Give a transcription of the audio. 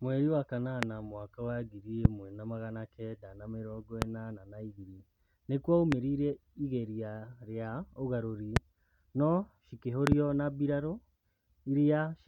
Mweri wa kanana mwaka wa ngiri imwe na magana kenda na mĩrongo enana na igĩrĩ nikwaumerire igeria ria ugarũri noo shikihorio na mbirarũ iria